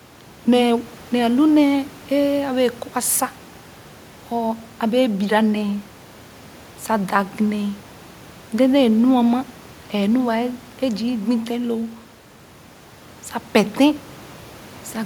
nee ne a lu nee a bee kɔ a sa or à bee bira nee sa dag nee dèdèn nu ama ɛɛ nu wa è zii gbi tèn loo sa pee tèn sa